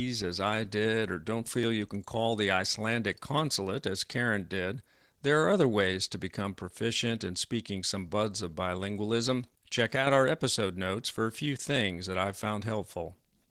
as I did, or don't feel you can call the Icelandic consulate as Karen did, there are other ways to become proficient in speaking some buds of bilingualism. Check out our episode notes for a few things that I've found helpful.